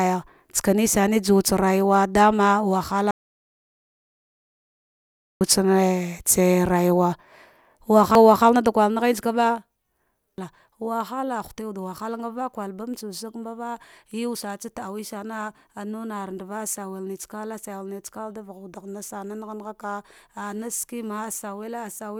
naiya damatsanke shne juwa tsa rayuwa amma wahala juwatsa tsane yrayuwa wahalwalana da kur naghenkavana wahala hute wude wahala, ngavak kwar badilsag mava yausame tsa tadawe yuwsan nunendava asal wel natsa kala sawal natsa kala davaghanasana nashike ma saweri asawel